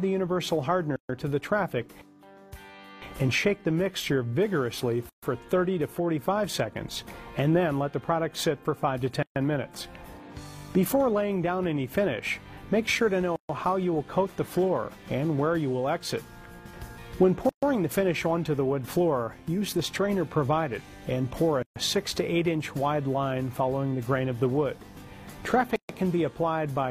the universal hardener to the traffic and shake the mixture vigorously for 30 to 45 seconds and then let the product sit for 5 to 10 minutes. Before laying down any finish, make sure to know how you will coat the floor and where you will exit. When pouring the finish onto the wood floor, use the strainer provided and pour a 6 to 8 inch wide line following the grain of the wood. Traffic can be applied by